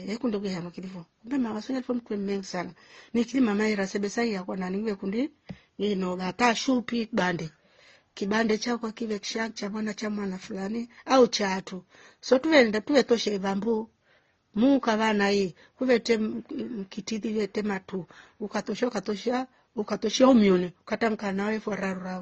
enkuu ndovwe zchama kilivo kumbe mnawasunya twetwem mning sana nikiri mamaira sebesaiiya kwonani ivekundi vino varta shupi bande kibande chaukwa kive ksha ncha mwana cha mwana fulani au chaatu sotu vernda tuertoshe vambu muu kavana nae kuvertem mm mm mkitivive tema tu ukatoshea ukatoshea ukatoshea umyone ukatamka naifo rar rau